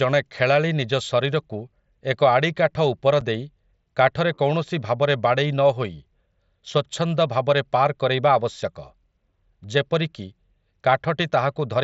ଜଣେ ଖେଳାଳୀ ନିଜ ଶରୀରକୁ ଏକ ଆଡ଼ିକାଠ ଉପର ଦେଇ, କାଠରେ କୌଣସି ଭାବରେ ବାଡ଼େଇ ନହୋଇ, ସ୍ୱଚ୍ଛନ୍ଦ ଭାବରେ ପାର କରେଇବା ଆବଶ୍ୟକ, ଯେପରିକି କାଠଟି ତାହାକୁ